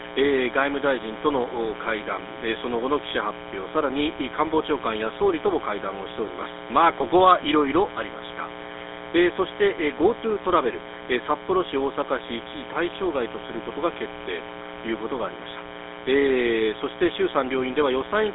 えー、外務大臣との会談、その後の記者発表さらに官房長官や総理とも会談をしておりますまあここはいろいろありました。えー、そして、えー、GoTo トラベル、えー、札幌市大阪市一時対象外とすることが決定ということがありました、えー、そして衆参両院では予算委員